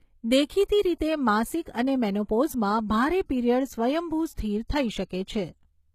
દેખીતી રીતે, માસિક અને મેનોપોઝમાં ભારે પીરીયડ સ્વયંભૂ સ્થિર થઈ શકે છે.